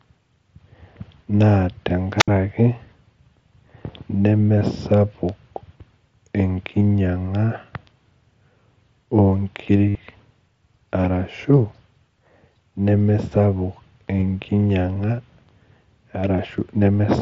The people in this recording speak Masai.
na tenkaraki nemesapuk enkinyanga onkirik ashu mesapuk enkinyanga ashu nemesapuk